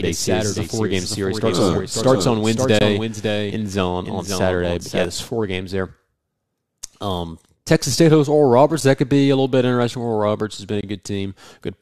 to Saturday series. This is a four game series. Starts uh. on starts on Wednesday, ends on on Saturday. But yeah, there's four games there. Um, Texas State hosts Oral Roberts. That could be a little bit interesting. Oral Roberts has been a good team, good